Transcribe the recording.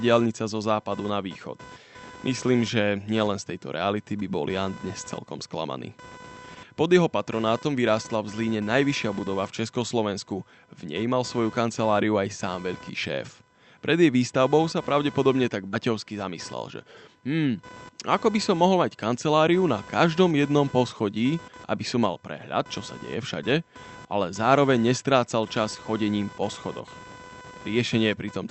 diálnica zo západu na východ. Myslím, že nielen z tejto reality by bol Jan dnes celkom sklamaný. Pod jeho patronátom vyrástla v Zlíne najvyššia budova v Československu. V nej mal svoju kanceláriu aj sám veľký šéf. Pred jej výstavbou sa pravdepodobne tak Baťovský zamyslel, že hmm, ako by som mohol mať kanceláriu na každom jednom poschodí, aby som mal prehľad, čo sa deje všade, ale zároveň nestrácal čas chodením po schodoch. Riešenie je pritom